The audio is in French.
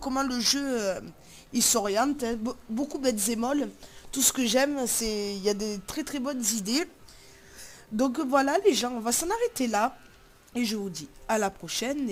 comment le jeu, il s'oriente. Hein. beaucoup bêtes et molles tout ce que j'aime, c'est il y a des très très bonnes idées. Donc voilà les gens, on va s'en arrêter là. Et je vous dis à la prochaine